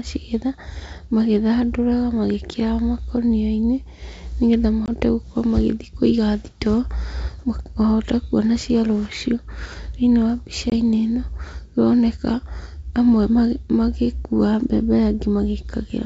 maracigetha magĩthandũraga magĩkĩraga makũnia-inĩ, nĩgetha mahote gũkorwo magĩthiĩ kũiga thitoo makahota kuona cia rũciũ. Thĩiniĩ wa mbica-inĩ ĩno ĩroneka amwe magĩkuaga mbembe arĩa angĩ magĩkagĩra.